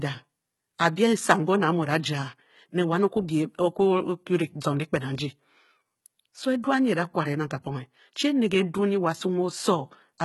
a, abi esang nke one amu o- da ja a ne wan o- kwu ábo kyu kizong dyikpan andi so edu anyi e-da kware nang kábonghe chi ene nyi wasung mu oso a-